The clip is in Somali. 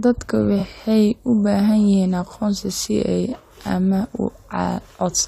Dadku waxay u baahan yihiin aqoonsi si ay amaah u codsadaan.